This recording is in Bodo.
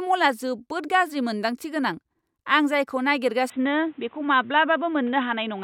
म'लआ जोबोद गाज्रि मोन्दांथि गोनां! आं जायखौ नागिरगासिनो बेखौ माब्लाबाबो मोन्नो हानाय नङा!